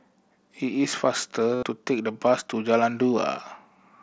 it is faster to take the bus to Jalan Dua